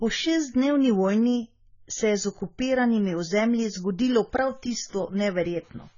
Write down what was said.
Po šestdnevni vojni se je z okupiranimi ozemlji zgodilo prav tisto neverjetno.